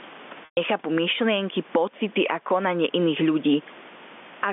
Nechápu myšlienky, pocity a konanie iných ľudí.